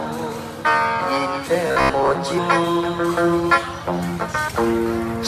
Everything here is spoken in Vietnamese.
chiếc